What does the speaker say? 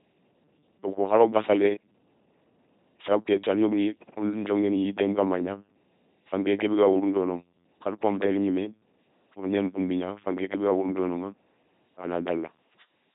wo kou haro bassalé thiakou ké tani yogoni, a na dionguini yitté nkama gna, fanké ké bé ga wourounou doono har pomiteri gnimé a na gnaana koundou gna fanké ké bé ga wourounou doonoηa a na dala.